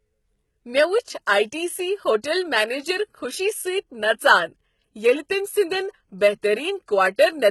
مےٚ وچھ I T C hotel manager خوشی سۭتۍ نژان ییٚلہ تٔمۍ سندین بہترین کواٹر